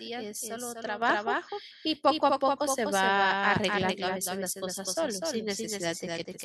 día es solo trabajo y poco a poco se va arreglando a veces las cosas solo, sin necesidad de que te